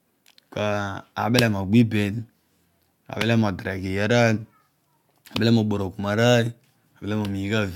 olo na gha miiben de arooy ibele mo oporoghom arooy mo omiigh